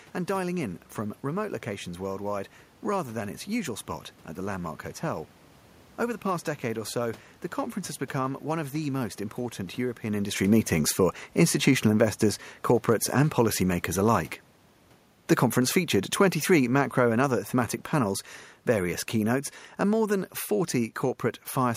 and dialing in from remote locations worldwide rather than its usual spot at the Landmark Hotel. Over the past decade or so, the conference has become one of the most important European industry meetings for institutional investors, corporates, and policymakers alike. The conference featured 23 macro and other thematic panels, various keynotes, and more than 40 corporate fireside